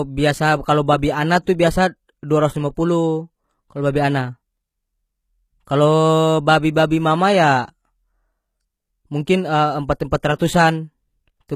biasa kalo babi ana tu biasa dua ratus lima pulu kalo babi ana kalo babi-babi mama ya mungkin empat-empat ratusan tu